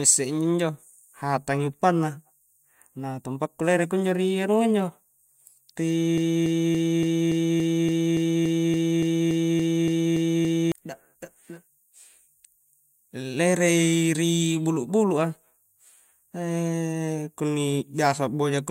isse inj-njo hatangi uppanna, na tampa'ku lere kunjo ri anua injo ri lerei ri bulu'-bulu'a kunni biasa a'boja